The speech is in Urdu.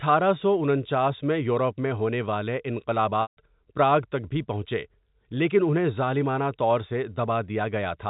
اٹھارہ سو انچاس میں یورپ میں ہونے والے انقلابات پراگ تک بھی پہنچے لیکن انہیں ظالمانہ طور سے دبا دیا گیا تھا۔